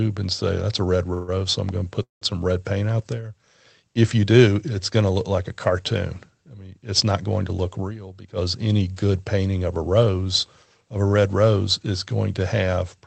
and say, that's a red rose, so I'm going to put some red paint out there? If you do, it's going to look like a cartoon. I mean, it's not going to look real because any good painting of a rose, of a red rose, is going to have